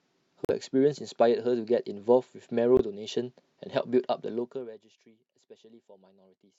her experience inspired her to get involved with marrow donation and help build up the local registry especially for minorities